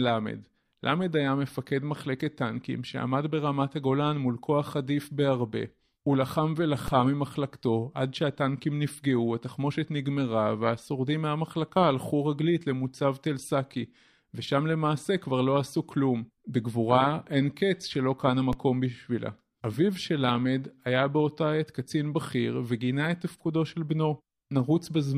למד. למד היה מפקד מחלקת טנקים שעמד ברמת הגולן מול כוח עדיף בהרבה. הוא לחם ולחם עם מחלקתו עד שהטנקים נפגעו, התחמושת נגמרה והשורדים מהמחלקה הלכו רגלית למוצב תל סאקי, ושם למעשה כבר לא עשו כלום. בגבורה אין קץ שלא כאן המקום בשבילה. אביו של למד היה באותה עת קצין בכיר וגינה את תפקודו של בנו. נרוץ בזמן